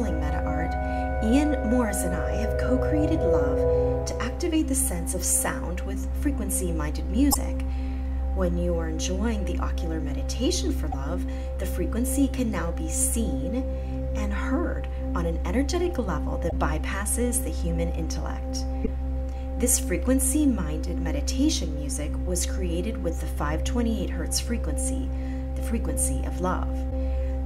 meta art, Ian Morris and I have co created love to activate the sense of sound with frequency minded music when you are enjoying the ocular meditation for love, the frequency can now be seen and heard on an energetic level that bypasses the human intellect. This frequency minded meditation music was created with the 528 Hz frequency, the frequency of love.